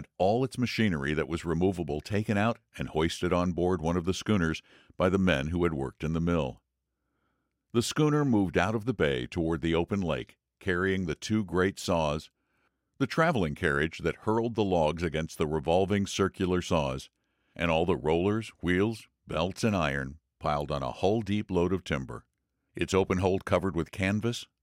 all its machinery that was removable taken out and hoisted on board one of the schooners by the men who had worked in the mill. The schooner moved out of the bay toward the open lake carrying the two great saws, the traveling carriage that hurled the logs against the revolving circular saws, and all the rollers, wheels, belts, and iron piled on a hull deep load of timber. Its open hold covered with canvas